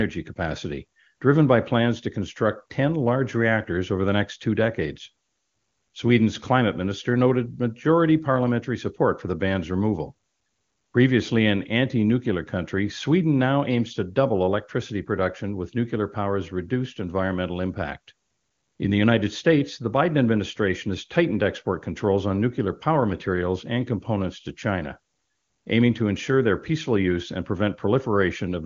energy capacity, driven by plans to construct 10 large reactors over the next two decades. Sweden's climate minister noted majority parliamentary support for the ban's removal. Previously an anti nuclear country, Sweden now aims to double electricity production with nuclear power's reduced environmental impact. In the United States, the Biden administration has tightened export controls on nuclear power materials and components to China, aiming to ensure their peaceful use and prevent proliferation of